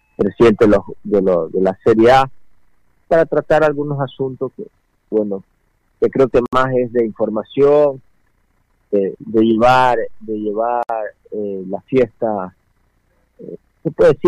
presidentes de, los, de, de la Serie A para tratar algunos asuntos que, bueno, que creo que más es de información, de, llevar, de llevar eh, la fiesta, eh, se puede decir